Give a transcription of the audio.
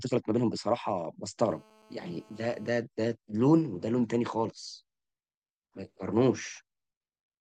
بتفرق ما بينهم بصراحة بستغرب يعني ده ده ده لون وده لون تاني خالص ما يتقارنوش